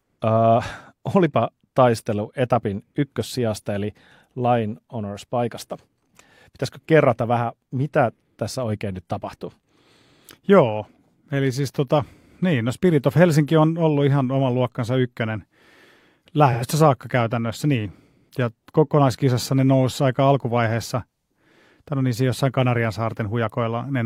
äh, olipa taistelu etapin ykkössijasta eli Line Honors paikasta. Pitäisikö kerrata vähän, mitä tässä oikein nyt tapahtuu. Joo, eli siis tota, niin, no Spirit of Helsinki on ollut ihan oman luokkansa ykkönen lähdöstä saakka käytännössä, niin. Ja kokonaiskisassa ne nousi aika alkuvaiheessa, tai no niin se jossain Kanarian saarten hujakoilla ne